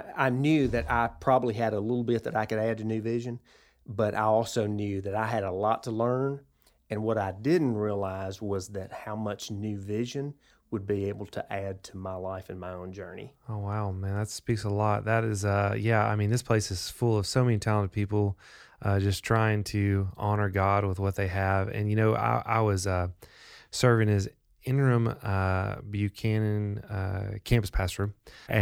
I knew that I probably had a little bit that I could add to New Vision, but I also knew that I had a lot to learn. And what I didn't realize was that how much New Vision would be able to add to my life and my own journey. Oh wow, man, that speaks a lot. That is, uh, yeah, I mean, this place is full of so many talented people, uh, just trying to honor God with what they have. And you know, I, I was uh, serving as interim uh, Buchanan uh, campus pastor,